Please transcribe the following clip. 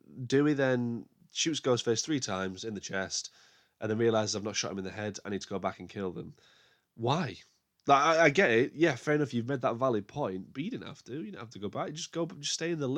Dewey then shoots Ghostface three times in the chest, and then realizes I've not shot him in the head. I need to go back and kill them. Why? Like, I, I, get it. Yeah, fair enough. You've made that valid point, but you didn't have to. You didn't have to go back. just go, just stay in the